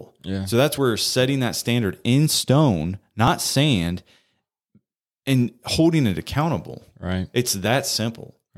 Yeah. So that's where setting that standard in stone, not sand, and holding it accountable. Right. It's that simple.